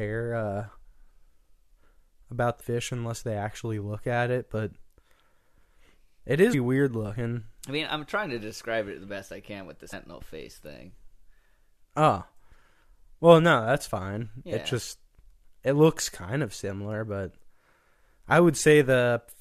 care uh, about fish unless they actually look at it, but it is weird looking. I mean, I'm trying to describe it the best I can with the sentinel face thing. Oh. Well, no, that's fine. Yeah. It just it looks kind of similar, but I would say the